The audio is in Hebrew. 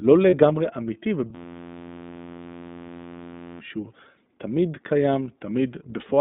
לא לגמרי אמיתי, ובטח שהוא תמיד קיים, תמיד בפועל,